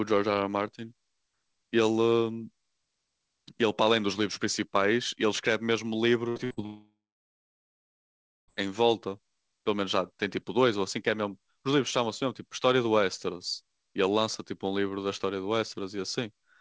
George R. R. Martin. Ele, um, ele, para além dos livros principais, ele escreve mesmo livros tipo de em volta. Pelo menos já tem tipo dois ou assim, que é mesmo. Os livros chamam-se mesmo tipo História do Westeros. E ele lança tipo um livro da história do Westeros e assim.